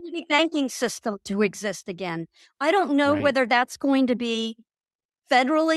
banking system to exist again. I don't know right. whether that's going to be federally